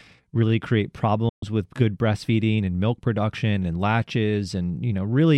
really create problems with good breastfeeding and milk production and latches and you know really